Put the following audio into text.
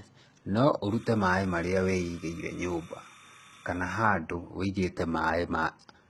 no ũrute maĩ marĩa wĩigĩire nyũmba kana handũ wĩigĩte maĩ ma